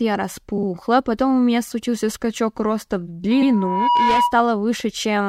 я распухла, потом у меня случился скачок роста в длину, и я стала выше, чем